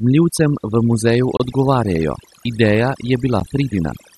Dvomljivcem v muzeju odgovarjajo: "Ideja je bila Fridina.